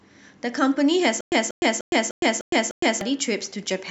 the company has study trips to Japan